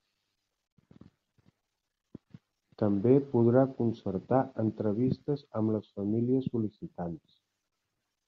També podrà concertar entrevistes amb les famílies sol·licitants.